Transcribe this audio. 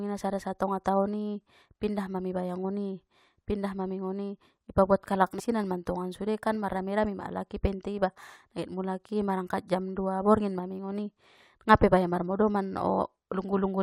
na sada satonga taoni pindah ma mi baya ngoni, pindah ma mingoni ipabuat kalak na isinan mantongan sudekan marrami-rami ma alak i painte iba get mulak i marangkat jam dua borngin ma mi ngoni ngape baya marmodoman o lunggu-lunggu